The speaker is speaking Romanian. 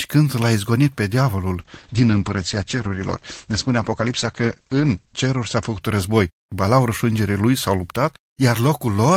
când l-a izgonit pe diavolul din împărăția cerurilor. Ne spune Apocalipsa că în ceruri s-a făcut război. Balaurul și îngerii lui s-au luptat iar locul lor